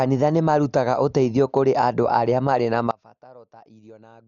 Makanitha nĩ marutaga ũteithio kũrĩ andũ arĩa marĩ na mabataro ta irio na